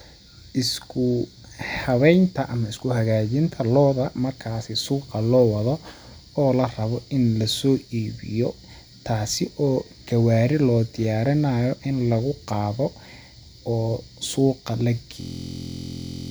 isku..isku habeynta ama isku hagaajinta looda markaasi suuqa loo wado oo la rabo in lasoo iibiyo ,taasi oo gawaari loo diyaarinaayo in lagu qaado oo suuqa la geeyo.